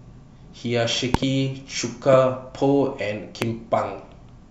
Hiyashi Chuka Pho and Kimbap